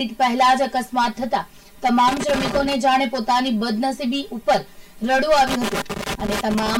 minute પહેલા જ અકસ્માત થતા તમામ શ્રમિકોને જાણે પોતાની બદનસીબી ઉપર રડું આવ્યું હતું અને તમામ